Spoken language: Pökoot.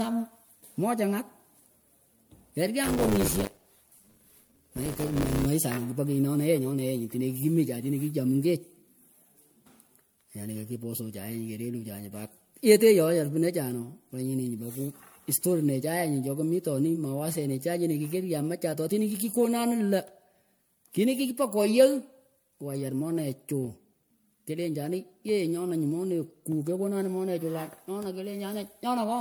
saa moja ngat kehryam ngoh mishah mekikah memaisha nyah kipon kehnonahyeh nyona eeh nyuh tinah kikimichah tinah kikichah mingeh yehnyonah kikipusuchaenyuh kikehreluchanyuh pat yeteyih ooh wechara pinahchunyahnon nganyin pat kuh historinechaenyun cah kemitonih mawasenichan chini kikiryahmachah totinihkikikonanin lah tinih kikipan koyagh awayar monechuh kelenjanin yehnyuh nyonah monekuh kekonanin monechuh kelenjanin yehnyuh nyonah monekuh kekonanin monechuh nyunah kelenjanin onyonah